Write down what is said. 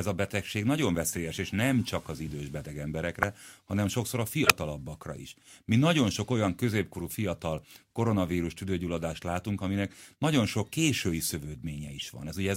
ez a betegség nagyon veszélyes, és nem csak az idős beteg emberekre, hanem sokszor a fiatalabbakra is. Mi nagyon sok olyan középkorú fiatal koronavírus tüdőgyulladást látunk, aminek nagyon sok késői szövődménye is van. Ez ugye ez